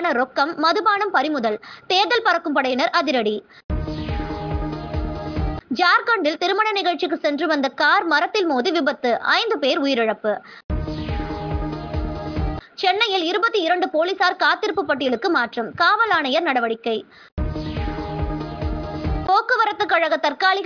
ரொக்கம் மதுபானம் பறிமுதல் தேர்தல் பறக்கும் படையினர் அதிரடி ஜார்க்கண்டில் திருமண நிகழ்ச்சிக்கு சென்று வந்த கார் மரத்தில் மோதி விபத்து ஐந்து பேர் உயிரிழப்பு சென்னையில் இருபத்தி இரண்டு போலீசார் காத்திருப்பு பட்டியலுக்கு மாற்றம் காவல் ஆணையர் நடவடிக்கை போக்குவரத்து கழக தற்காலிக